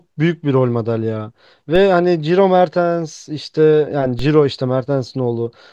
büyük bir rol model ya. Ve hani Ciro Mertens işte yani Ciro işte Mertens'in oğlu,